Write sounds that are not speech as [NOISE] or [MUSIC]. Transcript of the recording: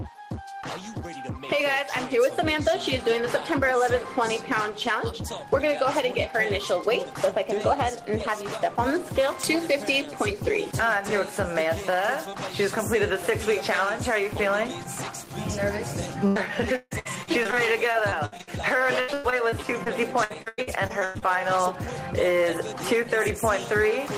guys, I'm here with Samantha. She is doing the September 11th 20 pound challenge. We're going to go ahead and get her initial weight. So if I can go ahead and have you step on the scale, 250.3. I'm here with Samantha. She just completed the six week challenge. How are you feeling? Nervous. Nervous. [LAUGHS] She's ready to go though. Her initial weight was 250.3 and her final is 230.3.